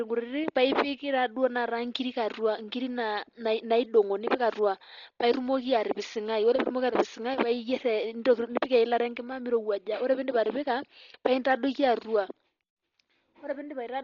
kutitik paa ipik naaduo nkirik atua nkirik naidong'o paa ipik atua paa itumoki atipising'ai paa ipik eilata enkima nincho meitootua. Ore pee idip atipika paa intadoiki atua. Ore pee idip